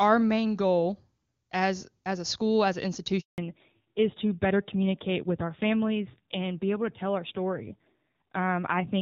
our main goal as as a school, as an institution, is to better communicate with our families and be able to tell our story. Um, I think